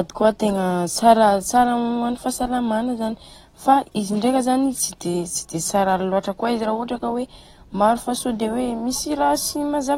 kôa tegna tsara tsara ho any fahasalamana zany. Fa izy ndreka zany tsy dia tsy dia tsara lôatra kôa izy raha ohatra ka hoe maro fa sô dia hoe misy raha tsy